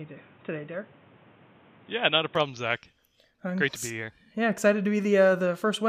me today, Derek. Yeah, not a problem, Zach. Um, Great to be here. Yeah, excited to be the uh, the first